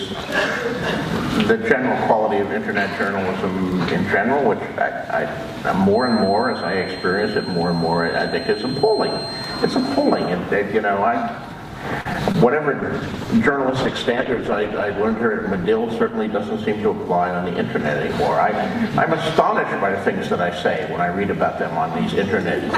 the general quality of internet journalism in general, which I, I, more and more, as I experience it more and more, I think it's appalling. It's appalling, and, and you know, I whatever journalistic standards I, I, learned here at Medill certainly doesn't seem to apply on the internet anymore. I, am astonished by the things that I say when I read about them on these internet